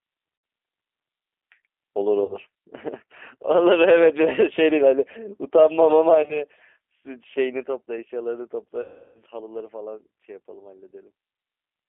Olur olur. Olur evet biraz şey değil hani utanmam ama hani şeyini topla eşyalarını topla halıları falan şey yapalım halledelim.